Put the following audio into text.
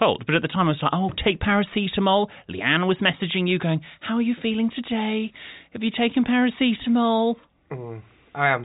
fault. But at the time, I was like, oh, take paracetamol. Leanne was messaging you, going, how are you feeling today? Have you taken paracetamol? Mm, I am